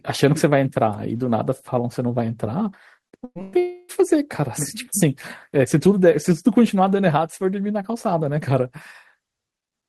achando que você vai entrar e do nada falam que você não vai entrar, pô, não tem fazer, cara. Se, tipo assim, é, se tudo der- se tudo continuar dando errado, você vai dormir na calçada, né, cara?